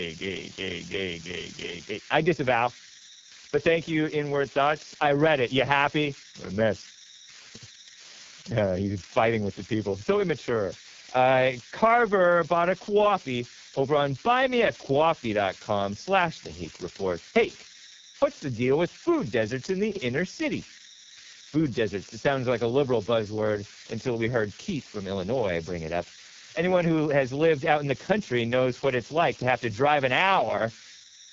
disavow. But thank you, Inward Thoughts. I read it. You happy? What a mess. uh, he's fighting with the people. So immature. Uh, Carver bought a coffee over on buymeacoffee.com slash the Hake Report. Hake, what's the deal with food deserts in the inner city? Food deserts. It sounds like a liberal buzzword until we heard Keith from Illinois bring it up. Anyone who has lived out in the country knows what it's like to have to drive an hour